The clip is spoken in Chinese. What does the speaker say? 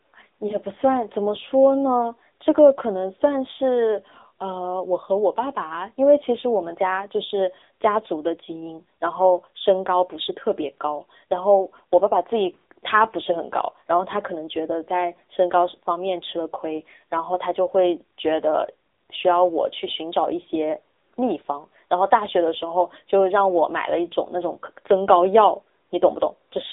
也不算，怎么说呢？这个可能算是，呃，我和我爸爸，因为其实我们家就是家族的基因，然后身高不是特别高，然后我爸爸自己他不是很高，然后他可能觉得在身高方面吃了亏，然后他就会觉得需要我去寻找一些秘方，然后大学的时候就让我买了一种那种增高药，你懂不懂？这是